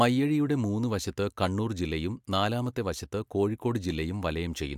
മയ്യഴിയുടെ മൂന്ന് വശത്ത് കണ്ണൂർ ജില്ലയും നാലാമത്തെ വശത്ത് കോഴിക്കോട് ജില്ലയും വലയം ചെയ്യുന്നു.